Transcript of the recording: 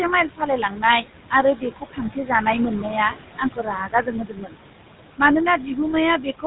mile सालायलांनायआरो बेखौ फांथेजानाय मोननाया आंखौ रागा जोंहोदोंमोन, मानोना बिगुमाया बेखौ